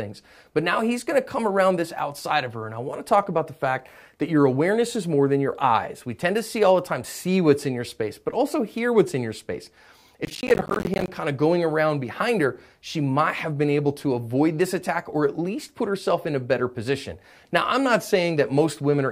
things. But now he's going to come around this outside of her. And I want to talk about the fact that your awareness is more than your eyes. We tend to see all the time, see what's in your space, but also hear what's in your space. If she had heard him kind of going around behind her, she might have been able to avoid this attack or at least put herself in a better position. Now, I'm not saying that most women are